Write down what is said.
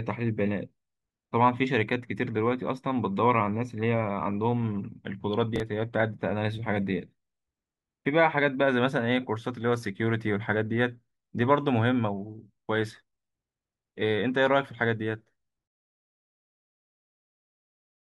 تحليل البيانات طبعا في شركات كتير دلوقتي أصلا بتدور على الناس اللي هي عندهم القدرات ديت اللي هي بتاعة الداتا أناليسيس والحاجات ديت في بقى حاجات بقى زي مثلا إيه كورسات اللي هو السكيورتي والحاجات ديت دي برضه مهمة وكويسة إيه أنت إيه رأيك في الحاجات ديت؟